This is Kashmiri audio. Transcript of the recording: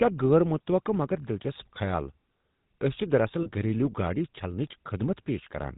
چھ اکھ غیر متوقع مگر دلچسپ خیال۔ أسۍ چھ دراصل گھریلو گاڑِ چھلنٕچ خدمت پیش کران۔